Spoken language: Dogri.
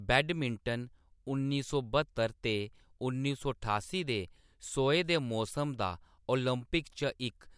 बैडमिंटन उन्नी सौ ब्हत्तर ते उन्नी सौ ठासीं दे सोहे दे मौसम दा ओलंपिक च इक